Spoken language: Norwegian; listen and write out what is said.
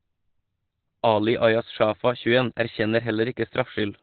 Ali Ayaz Shafa (21) erkjenner heller ikke straffskyld.